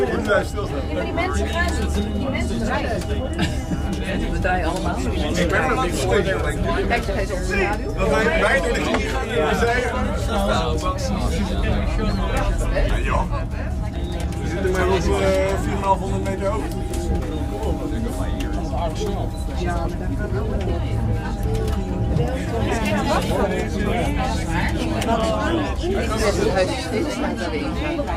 mensen, stilstaan. Die mensen draaien. Die mensen We draaien allemaal. Ik ben er niet voor. Kijk, er is de Wij doen het niet. Zij. We zitten maar op 4,500 meter hoog. Kom op. Ja, maar dat kan niet.